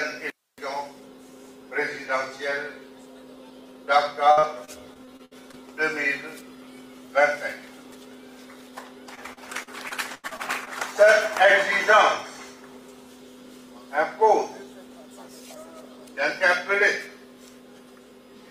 élection présidentielle d'octobre 2020. interpellé